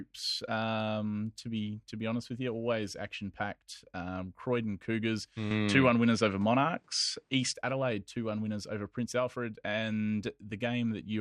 groups. Um, to be to be honest with you, always action packed. Um, Croydon Cougars mm. two one winners over Monarchs. East Adelaide two one winners over Prince Alfred, and the game that you